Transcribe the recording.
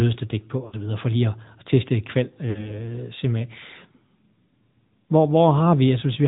blødeste dæk på osv., for lige at teste kvæl øh, sim Hvor, hvor har vi, altså hvis vi